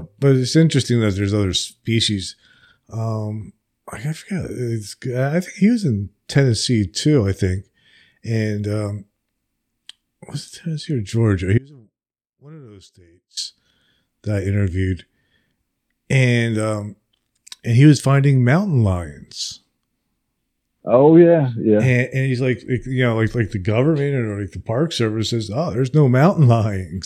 But, but it's interesting that there's other species. Um, like I forget. It's, I think he was in Tennessee too. I think, and um, was it Tennessee or Georgia? He states that I interviewed, and um, and he was finding mountain lions. Oh yeah, yeah. And, and, he's like, you know, like like the government or like the park service says, oh, there's no mountain lions